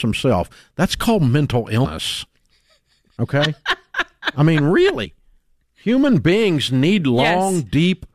self. That's called mental illness. Okay? I mean, really. Human beings need long, yes. deep,